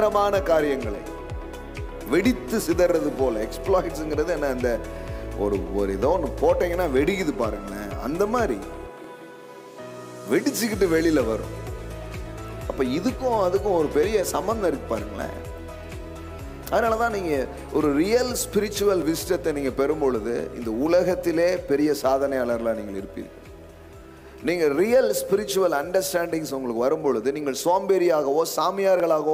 காரியங்களை வெடித்து சிதறது போல் எக்ஸ்ப்ளாய்ட்ஸுங்கிறது என்ன அந்த ஒரு ஒரு ஏதோ ஒன்று போட்டிங்கன்னா வெடிக்குது பாருங்களேன் அந்த மாதிரி வெடிச்சுக்கிட்டு வெளியில் வரும் அப்போ இதுக்கும் அதுக்கும் ஒரு பெரிய சம்மந்தம் இருக்கு பாருங்களேன் அதனால தான் நீங்கள் ஒரு ரியல் ஸ்பிரிச்சுவல் விஸ்டத்தை நீங்கள் பெறும்பொழுது இந்த உலகத்திலே பெரிய சாதனையாளர்களாக நீங்கள் இருப்பீர்கள் நீங்கள் ரியல் ஸ்பிரிச்சுவல் அண்டர்ஸ்டாண்டிங்ஸ் உங்களுக்கு வரும்பொழுது நீங்கள் சோம்பேறியாகவோ சாமியார்களாகவோ